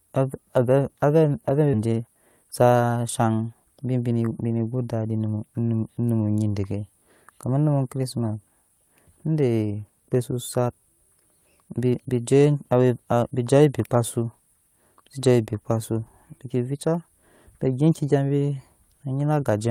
nyi hositation je saa shan ebi bing go edadi onum nyi deke onum christmas inde gbe zu sat bije awa bikpa su mek bi seje we bikpasu bi viju bigyya enkegya bi nyina ageje